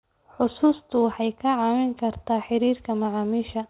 Xusuustu waxay kaa caawin kartaa xiriirka macaamiisha.